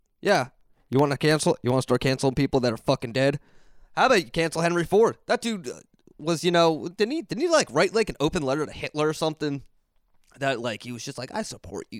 yeah. You want to cancel? You want to start canceling people that are fucking dead? How about you cancel Henry Ford? That dude uh, was, you know, didn't he? Didn't he like write like an open letter to Hitler or something? That like he was just like, I support you,